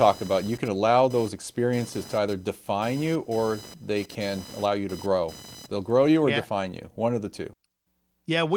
talk about, you can allow those experiences to either define you or they can allow you to grow. They'll grow you or yeah. define you, one of the two. Yeah, we